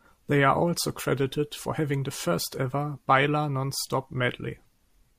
They are also credited for having the first ever baila non stop medley.